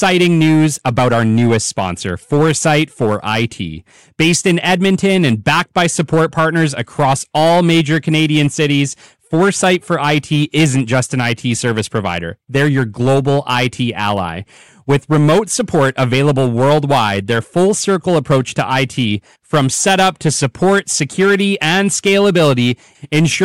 exciting news about our newest sponsor, Foresight for IT. Based in Edmonton and backed by support partners across all major Canadian cities, Foresight for IT isn't just an IT service provider, they're your global IT ally. With remote support available worldwide, their full circle approach to IT, from setup to support, security, and scalability, ensures